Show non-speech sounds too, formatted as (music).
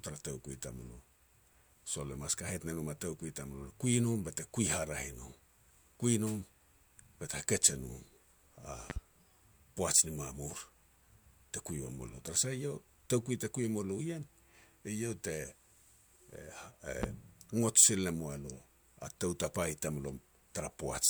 tara toukui i tamulo. So lo mas kahet ne nom a toukui tamulo, kui nom bet kui haraeh i nom. Kui nom (noise) bet hakej e nom a poaj ni mamur te kui ua mu lo, tara sah eiau a toukui te kui moa lo ien eiau te (hesitation) ngot sil e moa lo a tou tapa i tamulomi tara poaj